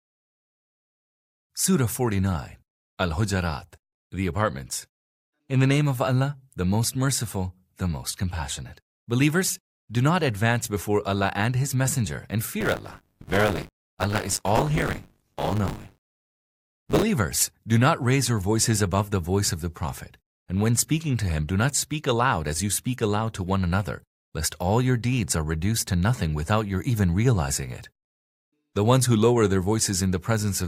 Surah 49, Al Hujurat, the apartments. In the name of Allah, the most merciful, the most compassionate. Believers, do not advance before Allah and His Messenger and fear Allah. Verily, Allah is all hearing, all knowing. Believers, do not raise your voices above the voice of the Prophet, and when speaking to him, do not speak aloud as you speak aloud to one another, lest all your deeds are reduced to nothing without your even realizing it. The ones who lower their voices in the presence of